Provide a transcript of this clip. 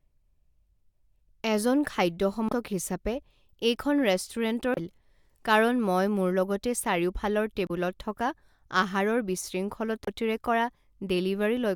এজন খাদ্য সমালোচক হিচাপে, এইখন ৰেষ্টুৰেণ্টৰ কাৰণ মই মোৰ লগতে চাৰিওফালৰ টেবুলত থকা আহাৰৰ বিশৃংখলতা গতিৰে কৰা ডেলিভাৰী